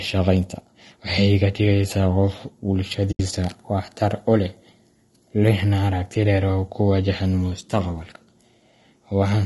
shaqeynta. Waxay iga dhigeysaa qof bulshadiisa wax tar u leh, lehna aragti dheer oo ku wajahan mustaqbalka. Waxaan